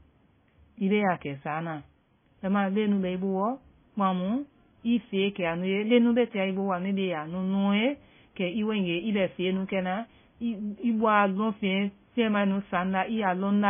i bee a kɛ saana, bɛma leŋɛ nu bɛ i boowɔ, kpaŋmu i feekɛ anu ye, leŋɛ nu bee tia i boowɔ ani beeya anu nɔee, kɛ i waegee i bɛ fee nu kɛna, i bɔa lɔŋɛ fɛmae nu saŋnda i yaa lɔŋnda,